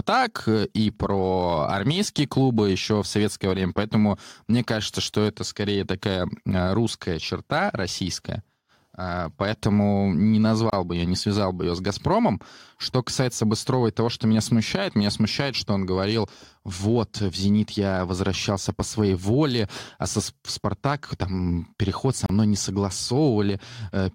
«Спартак», и про армейские клубы еще в советское время. Поэтому мне кажется, что это скорее такая русская черта, российская – Э, поэтому не назвал бы я, не связал бы ее с «Газпромом». Что касается Быстрова и того, что меня смущает, меня смущает, что он говорил, вот, в «Зенит» я возвращался по своей воле, а со, в «Спартак» там переход со мной не согласовывали, э,